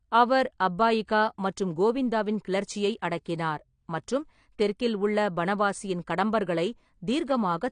அவர் அப்பாயிகா மற்றும் கோவிந்தாவின் கிளர்ச்சியை அடக்கினார் மற்றும் தெற்கில் உள்ள பனவாசியின் கடம்பர்களை தீர்க்கமாக